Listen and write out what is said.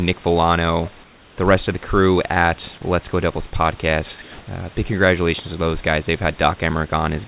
Nick Volano, the rest of the crew at Let's Go Devils podcast. Uh, big congratulations to those guys. They've had Doc Emrick on as